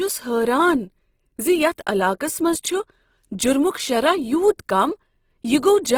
چھس حیران ز یتھ علاقس منٛز چھ جرمک شرح یوت کم۔ یہ گوٚو